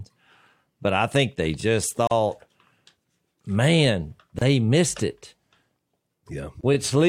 But I think they just thought, man, they missed it. Yeah. Which leads